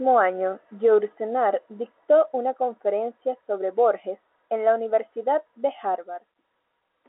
año, Yourcenar dictó una conferencia sobre Borges en la Universidad de Harvard.